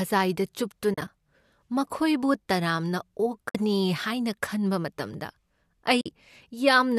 ꯈꯖꯥꯏꯗ ꯆꯨꯞꯇꯨꯅ ꯃꯈꯣꯏꯕꯨ ꯇꯔꯥꯝꯅ ꯑꯣꯛꯀꯅꯤ ꯍꯥꯏꯅ ꯈꯟꯕ ꯃꯇꯝꯗ ꯑꯩ ꯌꯥꯝꯅ